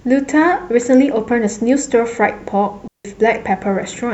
Luetta recently opened as new Stir Fried Pork with Black Pepper restaurant